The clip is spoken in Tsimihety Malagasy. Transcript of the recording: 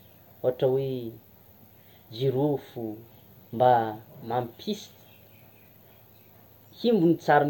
ohatra hoe: jirofo mba mampisy himbony tsara,